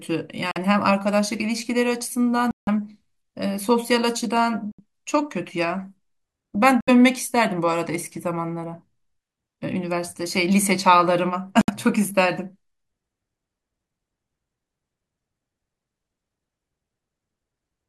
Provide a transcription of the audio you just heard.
kötü yani hem arkadaşlık ilişkileri açısından hem e, sosyal açıdan çok kötü ya. Ben dönmek isterdim bu arada eski zamanlara. Ee, Üniversite şey lise çağlarıma çok isterdim.